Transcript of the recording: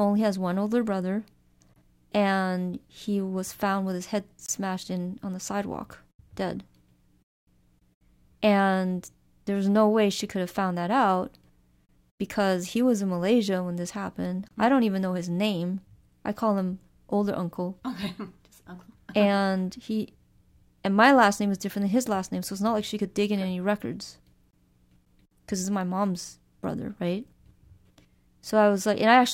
only has one older brother, and he was found with his head smashed in on the sidewalk, dead. And there's no way she could have found that out because he was in Malaysia when this happened. I don't even know his name. I call him older uncle. Okay. Uh-huh. and he and my last name is different than his last name, so it's not like she could dig in any records. Cause it's my mom's brother, right? So I was like, and I